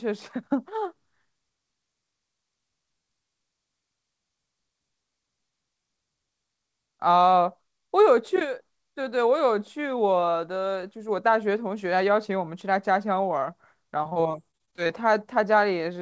确实 啊，我有去，对对，我有去我的，就是我大学同学他邀请我们去他家乡玩儿然后对他他家里也是